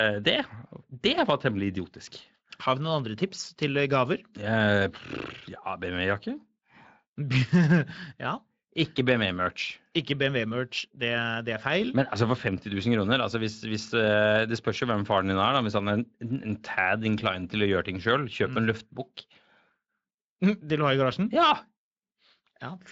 det, det var temmelig idiotisk. Har vi noen andre tips til eh, gaver? Eh, ja, BMW-jakke. ja. Ikke BMW-merch. Ikke BMW-merch, det, det, er feil. Men altså for 50 000 kroner altså hvis, hvis, Det spørs jo hvem faren din er. da, Hvis han er en, en tad inclined til å gjøre ting sjøl, kjøp mm. en løftbukk. Hm, det har i garasjen? Ja. ja